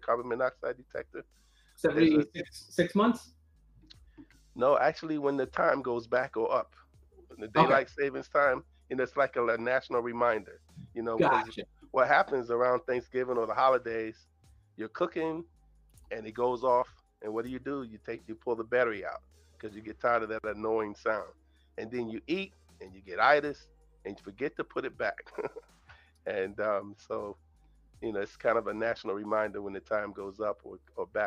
carbon monoxide detector? Seventy six months. No, actually, when the time goes back or up, the daylight okay. savings time, and it's like a, a national reminder. You know, gotcha what happens around Thanksgiving or the holidays, you're cooking and it goes off. And what do you do? You take you pull the battery out because you get tired of that annoying sound. And then you eat and you get itis and you forget to put it back. and um, so, you know, it's kind of a national reminder when the time goes up or, or back